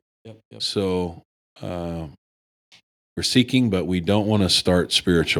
Yep. So uh, we're seeking, but we don't want to start spiritual